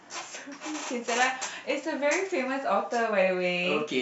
Sophie-Kinsella is a very famous author by the way